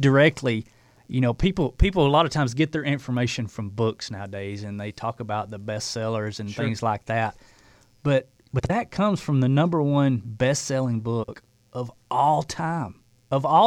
directly you know people people a lot of times get their information from books nowadays and they talk about the bestsellers and sure. things like that but but that comes from the number one best-selling book of all time of all